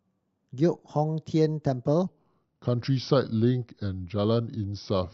Giok Hong Tian Temple Countryside Link and Jalan Insaf